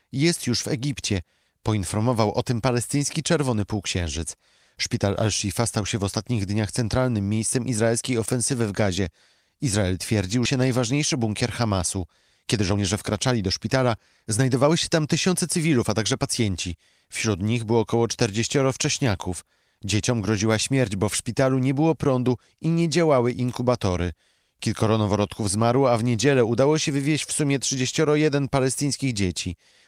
jest już w Egipcie. Poinformował o tym palestyński Czerwony Półksiężyc. Szpital Al-Shifa stał się w ostatnich dniach centralnym miejscem izraelskiej ofensywy w Gazie. Izrael twierdził, się najważniejszy bunkier Hamasu. Kiedy żołnierze wkraczali do szpitala, znajdowały się tam tysiące cywilów, a także pacjenci. Wśród nich było około 40 wcześniaków. Dzieciom groziła śmierć, bo w szpitalu nie było prądu i nie działały inkubatory. Kilkoro noworodków zmarło, a w niedzielę udało się wywieźć w sumie 31 palestyńskich dzieci.